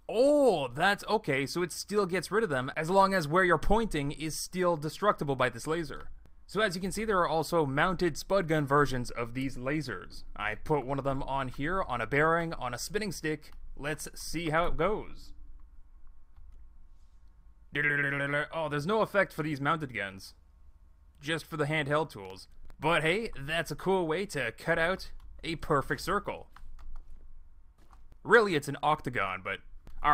Oh, that's okay, so it still gets rid of them as long as where you're pointing is still destructible by this laser. So as you can see, there are also mounted spud gun versions of these lasers. I put one of them on here, on a bearing, on a spinning stick. Let's see how it goes. Oh, there's no effect for these mounted guns just for the handheld tools. But hey, that's a cool way to cut out a perfect circle. Really, it's an octagon, but...